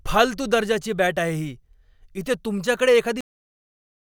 फालतू दर्जाची बॅट आहे ही. इथे तुमच्याकडे एखादी